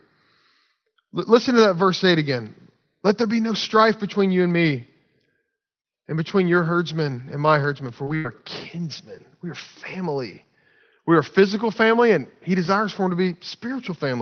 L- listen to that verse 8 again. Let there be no strife between you and me, and between your herdsmen and my herdsmen, for we are kinsmen. We are family. We are physical family, and he desires for him to be spiritual family